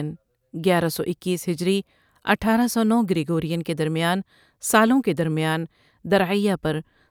گیرہ سو اکیس ہجری اٹھارہ سو نو گریگورین کے درمیان سالوں کے درمیان، درعیہ پر